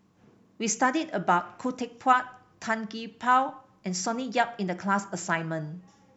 we studied about Khoo Teck Puat Tan Gee Paw and Sonny Yap in the class assignment